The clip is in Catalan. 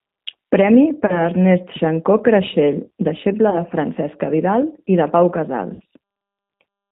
Premi Ernest Xancó Creixell, deixeble de Francesca Vidal i de Pau Casals.